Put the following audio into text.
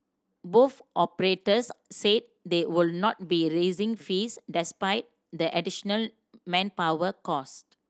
both operators said they would not be raising fees despite the additional manpower costs